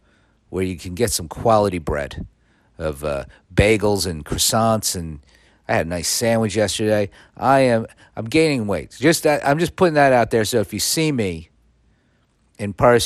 where you can get some quality bread of uh, bagels and croissants and I had a nice sandwich yesterday. I am I'm gaining weight. Just I'm just putting that out there. So if you see me in person,